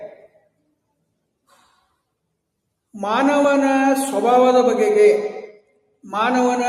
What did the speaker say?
ಮಾನವನ ಸ್ವಭಾವದ ಬಗೆಗೆ ಮಾನವನ